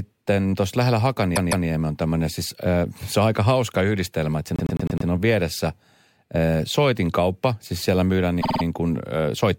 sitten tuossa lähellä Hakaniemi on tämmöinen, siis äh, se on aika hauska yhdistelmä, että siinä on vieressä soitin soitinkauppa, siis siellä myydään niin kuin soittimia,